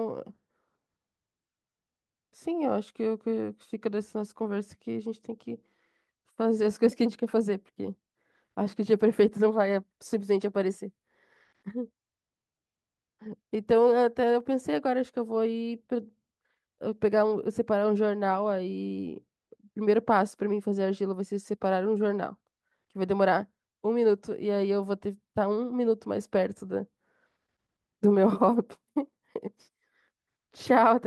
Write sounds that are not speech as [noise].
Sim, eu acho que o que fica dessa nossa conversa que a gente tem que fazer as coisas que a gente quer fazer, porque acho que o dia perfeito não vai é, simplesmente aparecer. Então, até eu pensei agora, acho que eu vou ir pe- eu pegar um, separar um jornal aí. O primeiro passo para mim fazer argila vai ser separar um jornal, que vai demorar um minuto, e aí eu vou ter estar um minuto mais perto da, do meu [laughs] hobby. Tchau, até